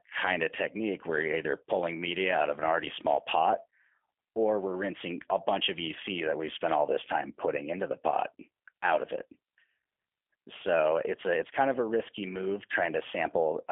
kind of technique, we're either pulling media out of an already small pot or we're rinsing a bunch of EC that we've spent all this time putting into the pot out of it. So it's a it's kind of a risky move trying to sample